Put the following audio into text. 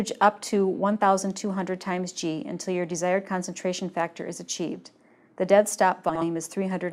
up to 1,200 times G until your desired concentration factor is achieved. The dead stop volume is 350